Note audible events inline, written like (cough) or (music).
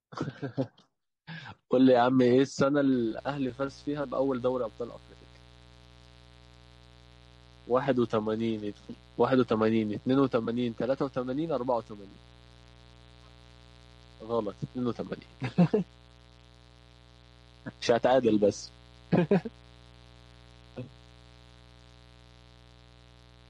قول لي يا عم ايه السنه اللي الاهلي فاز فيها باول دوري ابطال افريقيا 81 ات- 81 82 83 84 غلط 82 مش هتعادل بس (laughs)